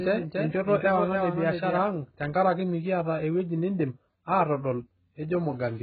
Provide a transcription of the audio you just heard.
sininche e njoto ewangan e biashara ang' tenkaraki mekiata eweji nedimi aatodol," ejo Mugambi.